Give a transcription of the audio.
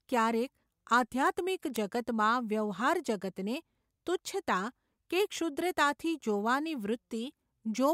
ક્યારેક આઘ્યાત્મિક જગતમાં, વ્યવહાર જગતને તુચ્છતા કે ક્ષૂદ્રતાથી જોવાની વૃત્તિ,